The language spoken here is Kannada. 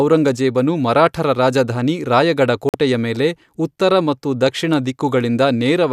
ಔರಂಗಜೇಬನು ಮರಾಠರ ರಾಜಧಾನಿ ರಾಯಗಢ ಕೋಟೆಯ ಮೇಲೆ ಉತ್ತರ ಮತ್ತು ದಕ್ಷಿಣ ದಿಕ್ಕುಗಳಿಂದ ನೇರವಾಗಿ